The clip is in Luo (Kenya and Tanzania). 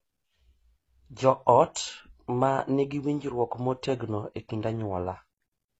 Jo ot ma nigi winjruok motegno e kind anyuola